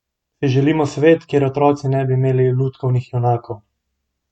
Si želimo svet, kjer otroci ne bi imeli lutkovnih junakov?